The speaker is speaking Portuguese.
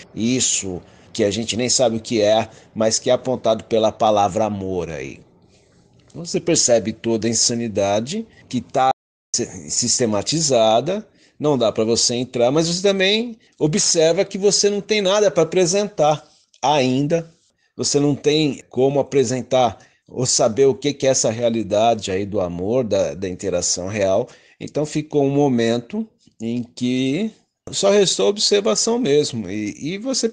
isso, que a gente nem sabe o que é, mas que é apontado pela palavra amor aí. Você percebe toda a insanidade que está nesse, sistematizada, não dá para você entrar, mas você também observa que você não tem nada para apresentar ainda você não tem como apresentar ou saber o que, que é essa realidade aí do amor, da, da interação real. Então ficou um momento em que só restou observação mesmo. E, e você